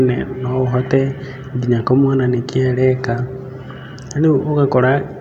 no ahote nginya kũona nĩ kĩĩ areka ũgũo ũgakora